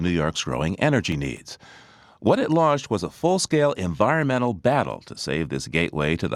New York's growing energy needs. What it launched was a full scale environmental battle to save this gateway to the